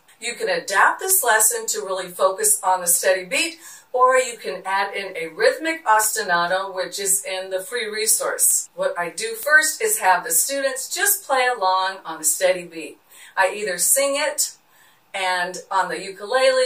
You can adapt this lesson to really focus on a steady beat, or you can add in a rhythmic ostinato, which is in the free resource. What I do first is have the students just play along on a steady beat. I either sing it and on the ukulele